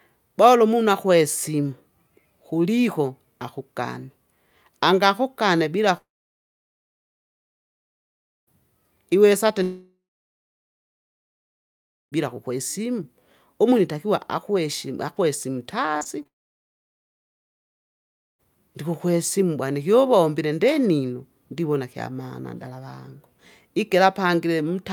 bora umunu akwesimu kuliko akugane. Angakugane bila bila iwesa ati bila kukwesimu? umunu itakiwa akwashimu akwasimu taasi, ndikukwesimu bwana iki uwombile ndinnino ndiwona kyamana nndala vangu. Ikila apangile